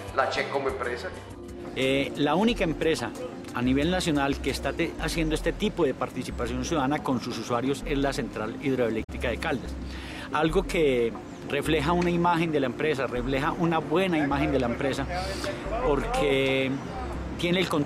la Che como empresa. Eh, la única empresa a nivel nacional que está haciendo este tipo de participación ciudadana con sus usuarios es la central hidroeléctrica de Caldas. Algo que refleja una imagen de la empresa, refleja una buena imagen de la empresa, porque tiene el